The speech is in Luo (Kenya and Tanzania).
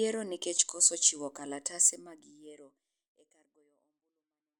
nikech koso ochiw kalatese mag yiero e kar goyo ombulu ma ne